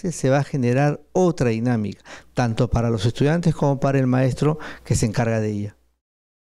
se va a generar otra dinámica, tanto para los estudiantes como para el maestro que se encarga de ella.